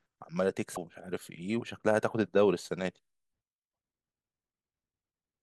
عمالة تكسب ومش عارف ايه وشكلها هتاخد الدوري السنة دي